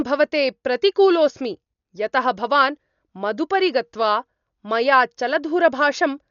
भवते प्रतिकूलोऽस्मि, यतः भवान् मदुपरि गत्वा मया चलदूरभाषं